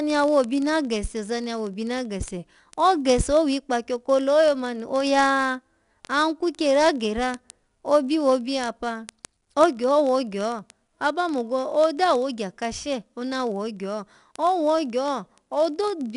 ni ya wo obi na gese, oza ni ya wo obi na gese ogese owikpakyo kole ho mani oya? An kwukye era gera obi wo obi yapa ogya ho wogya ho abamo gwo-odo awogya kasha ona wogya ho owogya ho,